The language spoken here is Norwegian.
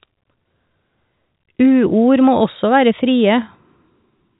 Uord må også være frie.